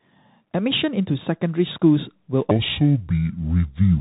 admission into secondary schools will also be reviewed